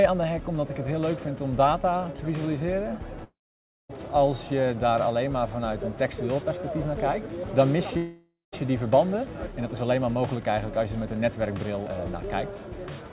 aan de hek omdat ik het heel leuk vind om data te visualiseren omdat als je daar alleen maar vanuit een textueel perspectief naar kijkt, dan mis je die verbanden. En dat is alleen maar mogelijk eigenlijk als je er met een netwerkbril eh, naar kijkt.